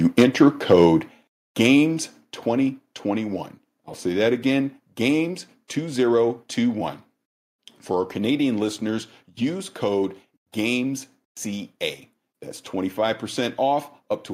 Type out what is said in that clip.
you enter code GAMES2021. I'll say that again GAMES2021. For our Canadian listeners, use code Games CA. That's 25% off up to